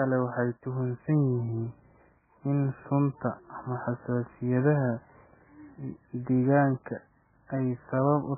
kale waxay tuhunsan yihiin in sunta ama xasaasiyadaha deegaanka ay sabab u